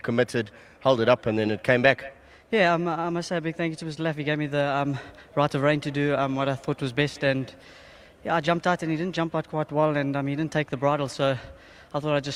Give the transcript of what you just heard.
committed, held it up, and then it came back. Yeah, um, I must say a big thank you to Mr. Leff. He gave me the um, right of rein to do um, what I thought was best. And yeah, I jumped out and he didn't jump out quite well and um, he didn't take the bridle. So I thought I'd just